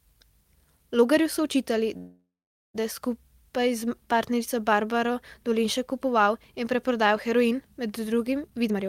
Logarju so očitali, da je skupaj s partnerico Barbaro Dolinšek kupoval in preprodajal heroin, med drugim Vidmarju.